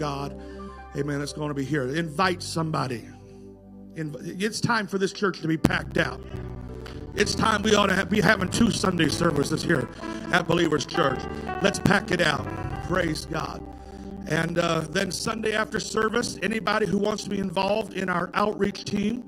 God. Amen. It's going to be here. Invite somebody. It's time for this church to be packed out. It's time we ought to be having two Sunday services here at Believers Church. Let's pack it out. Praise God. And uh, then Sunday after service, anybody who wants to be involved in our outreach team,